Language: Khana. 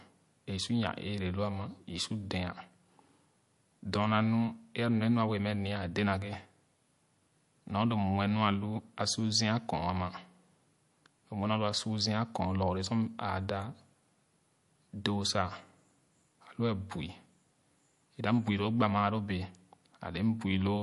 i su yan-ee yere loo ama sa i su déa dorne nu ē alu nee nua bee mɛ nia a dè naghe nor lo mmuse nu alu a suu zia kɔɔn ama m wɛne ba su zia kɔɔn lɔɔre sor m āādah doo sa wɛɛ buè either m bui loo gba maalo bēē ale’ m bui lo